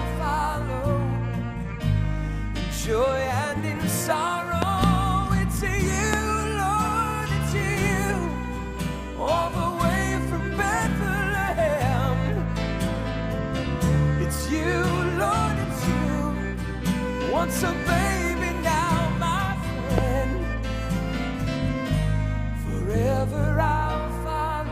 So baby now my friend Forever I'll follow